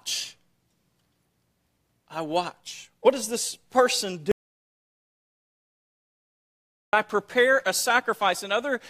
I watch. What is this person I prepare a sacrifice. In other,